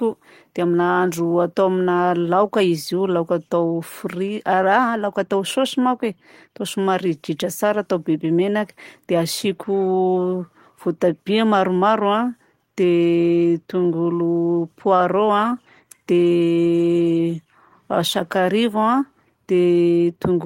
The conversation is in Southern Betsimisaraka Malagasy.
Dia amin'ny nahandro, atao amina laoka izy io, laoka atao fri- aaa, laoka atao saosy manko e. Atao somary ridritra tsara sady be menaka. Dia asiako voatabia maromaro a, dia tongolo poireau a, dia sakarivo a, dia tongolo